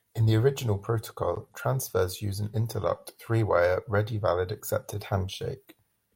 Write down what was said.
In the original protocol, transfers use an interlocked, three-wire "ready-valid-accepted" handshake.